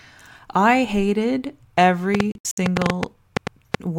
I hated every single